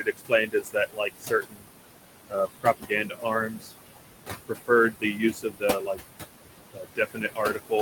it explained is that like certain uh, propaganda arms preferred the use of the like uh, definite article